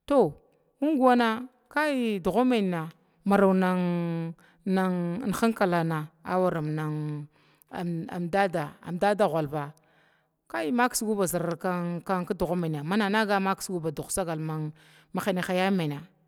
to mingwana kai dugha mina maraw nin hinkalana awaram nin amdada ghulva kai ma naga kisu zəra kussina mananagu ba dughna makisu zara ya mina